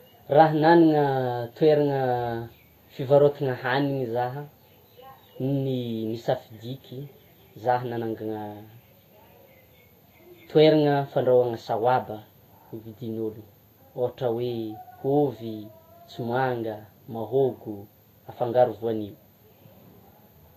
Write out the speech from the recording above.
Raha nagnana toerana fivarôtana ahanina za, ny safidiky, za nanangana toerana fandrahoana saoaba ho vidin'ôlono, ohatra hoe: ovy, tsomanga, mahôgo, afangaro voanio.